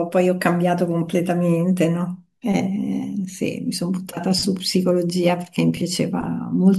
poi ho cambiato completamente, no? Eh, sì, mi sono buttata su psicologia perché mi piaceva molto